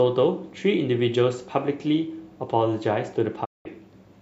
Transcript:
total three individuals publicly apologised to the public